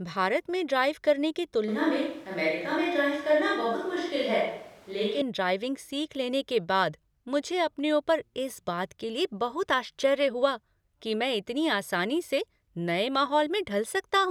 भारत में ड्राइव करने की तुलना में अमेरिका में ड्राइव करना बहुत मुश्किल है, लेकिन ड्राइविंग सीख लेने के बाद मुझे अपने ऊपर इस बात के लिए बहुत आश्चर्य हुआ कि मैं इतनी आसानी से नए माहौल में ढल सकता